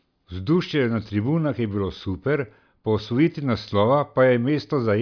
Vzdušje na tribunah je bilo super, po osvojitvi naslova pa je mesto